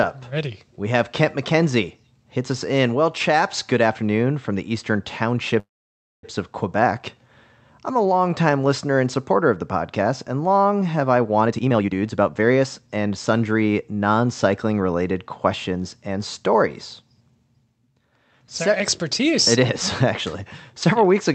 up, Ready. we have Kent McKenzie hits us in. Well, chaps, good afternoon from the eastern townships of Quebec. I'm a long-time listener and supporter of the podcast, and long have I wanted to email you dudes about various and sundry non cycling related questions and stories. It's Se- expertise. It is, actually. Several weeks ago